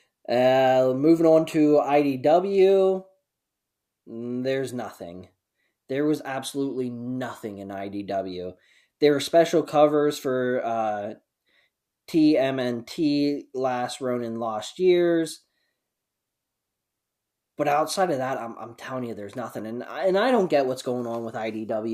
Uh, moving on to IDW, mm, there's nothing. There was absolutely nothing in IDW. There were special covers for uh, TMNT last Ronin Lost Years. But outside of that, I'm, I'm telling you, there's nothing. And I, and I don't get what's going on with IDW